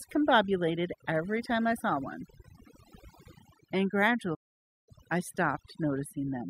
discombobulated every time I saw one. And gradually, I stopped noticing them.